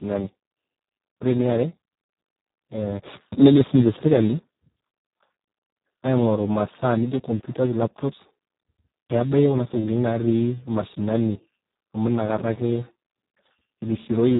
emashinani ore eniare ee nenyok siinche sirkali aing'oru imasaa nijo computer, laptops pee ebaiki kuna sukuulini naatii mashinani amu nakata ake irisioroyu